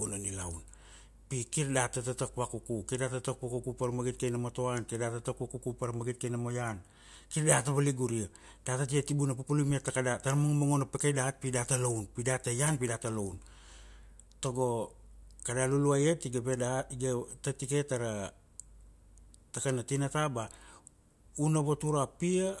boina nilaun, pi kir dat tatak vakuku kir dat tak vukuku par magit kei nama to an kir dat vakuku kei nama ya an, kir diat ta valigur ia, data ta kibuna pupulim het ta kada tar manga manga peke dat pi data loun, pi dat ta ian pi dat tar loun, togo kada luluai iat iga ve dat iga tatike tara ta kana tinata, ba una votur apia